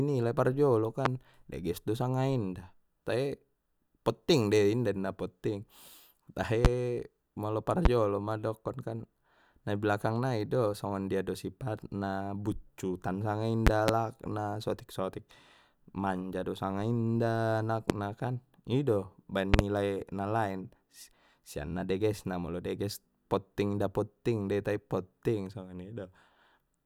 inilai parjolo kan deges do sanga inda tai potting dei inda na potting tahe molo parjolo ma dokonkan na i balakang nai do songon dia do sifatna butcutan sanga inda alakna sotik-sotik manja do sanga inda anakna kan ido baen nilai na lain sian na deges na molo deges potting inda potting dei tai potting soni do.